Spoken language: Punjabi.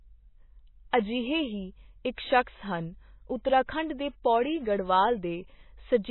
ਅਜਿਹੇ ਹੀ ਇਕ ਸ਼ਖ਼ਸ ਹਨ, ਉਤਰਾਖੰਡ ਦੇ ਪੌੜੀ ਗੜਵਾਲ ਦੇ